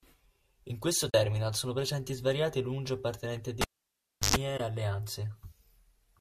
In questo terminal sono presenti svariate lounge appartenenti a compagnie e alleanze.